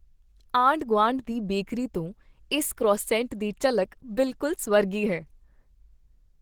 ਆਂਢ ਗੁਆਂਢ ਦੀ ਬੇਕਰੀ ਤੋਂ ਇਸ ਕ੍ਰੋਇਸੈਂਟ ਦੀ ਝਲਕ ਬਿਲਕੁਲ ਸਵਰਗੀ ਹੈ